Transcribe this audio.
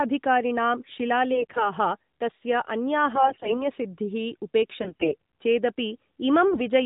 उत्तराधिकारिणां शिलालेखाः, तस्य अन्याः सैन्यसिद्धीः उपेक्षन्ते चेदपि, इमं विजयं